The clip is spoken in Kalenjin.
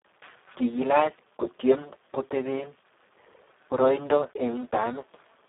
Kikilach kotiem kotoben boroindo eng tamit